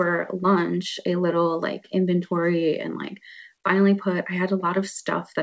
over lunch a little like inventory and like finally put, I had a lot of stuff that